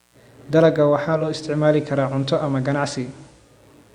Dalagga waxaa loo isticmaali karaa cunto ama ganacsi.